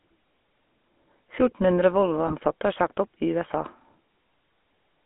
1400 Volvo-ansatte er sagt opp i USA.